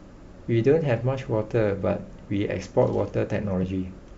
we don't have much water but we export water technology